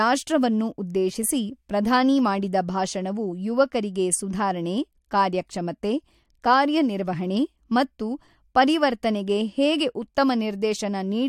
ರಾಷ್ಟ್ರವನ್ನು ಉದ್ದೇಶಿಸಿ ಪ್ರಧಾನಿ ಮಾಡಿದ ಭಾಷಣವು ಯುವಕರಿಗೆ ಸುಧಾರಣೆ, ಕಾರ್ಯಕ್ಷಮತೆ ಕಾರ್ಯ ನಿರ್ವಹಣೆ ಮತ್ತು ಪರಿವರ್ತನೆಗೆ ಹೇಗೆ ಉತ್ತಮ ನಿರ್ದೇಶನ